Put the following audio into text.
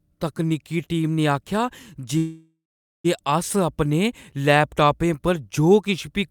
तकनीकी टीम ने आखेआ जे अस अपने लैपटापें पर जो किश बी